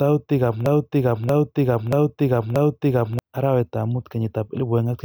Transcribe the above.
ap 20/5/2020